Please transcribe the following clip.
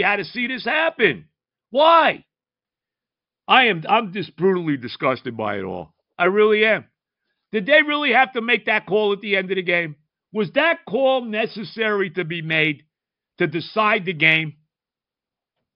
had to see this happen. Why? I am I'm just brutally disgusted by it all. I really am. Did they really have to make that call at the end of the game? Was that call necessary to be made to decide the game?